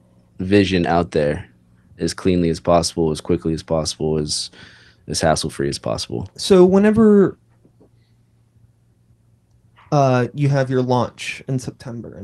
vision out there as cleanly as possible, as quickly as possible, as as hassle free as possible. So whenever uh, you have your launch in September and